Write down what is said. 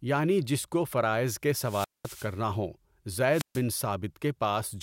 یعنی جس کو فرائض کے کرنا ہوں، زید بن ثابت کے پاس